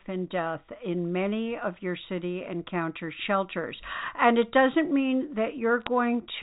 and death in many of your city and county shelters. And it doesn't mean that you're going